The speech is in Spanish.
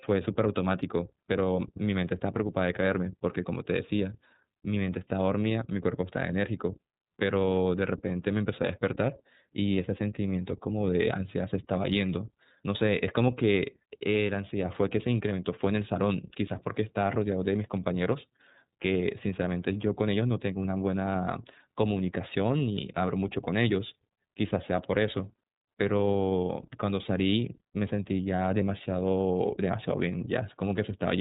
fue súper automático, pero mi mente está preocupada de caerme, porque como te decía, mi mente está dormida, mi cuerpo está enérgico, pero de repente me empecé a despertar y ese sentimiento como de ansiedad se estaba yendo. No sé, es como que eh, la ansiedad fue que se incrementó, fue en el salón, quizás porque estaba rodeado de mis compañeros, que sinceramente yo con ellos no tengo una buena comunicación ni hablo mucho con ellos, quizás sea por eso pero cuando salí me sentí ya demasiado, demasiado bien, ya es como que se estaba